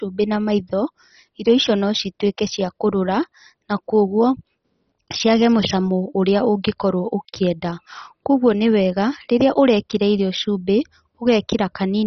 cumbĩ na maitho, irio icio no cituĩke cia kũrũra, na koguo ciage mũcamo ũrĩa ũngĩkorwo ũkĩenda. Koguo nĩ wega, rĩrĩa ũrekĩra irio cumbĩ, ũgekĩra kanini